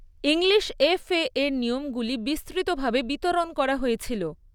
English FA এর নিয়মগুলি বিস্তৃতভাবে বিতরণ করা হয়েছিল।